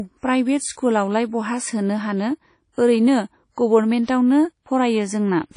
private school आवलाय बहा सोनो हानो ओरैनो गभर्नमेन्तआवनो फरायो जोंना